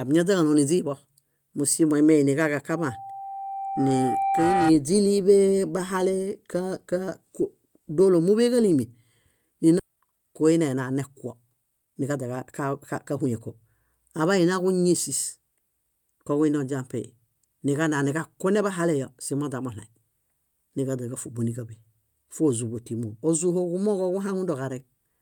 áñaźaġaloom niźiiḃo. Músimo íi meini kaġakaḃaan iini źíliḃee bahale dóolo múḃeġalimi, nina kó inenanekuo niġaźa káhuyẽko. Aḃã ninaġuñie sís, koġuini ojampei, niġananiġakune bahaleyo simoźamoɭaĩ, niġaźa níġafubu, níġaḃe, fózuḃo tímoo. Ózuhoġumooġo ġuhaŋundo ġareŋ.